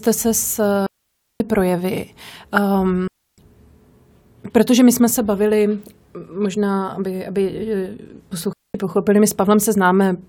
jste se s projevy. Um, protože my jsme se bavili možná, aby, aby eh, posluchači pochopili, my s Pavlem se známe